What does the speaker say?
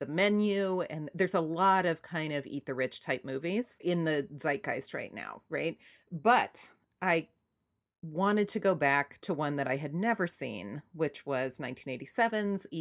the menu and there's a lot of kind of eat the rich type movies in the zeitgeist right now, right? But I wanted to go back to one that I had never seen, which was 1987's Eat